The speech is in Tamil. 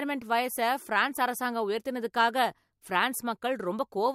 வயசை ஃபிரான்ஸ் அரசாங்கம் உயர்த்தினதுக்காக ஃபிரான்ஸ் மக்கள் ரொம்ப